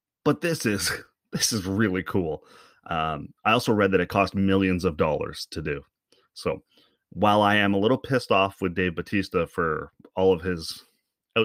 but this is this is really cool. Um, I also read that it cost millions of dollars to do. So while I am a little pissed off with Dave Batista for all of his